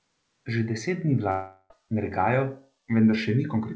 Že deset dni vlada, nergajo, vendar še ni konkretnih